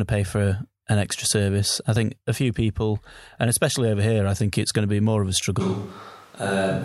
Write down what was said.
to pay for an extra service. I think a few people, and especially over here, I think it's going to be more of a struggle. Um,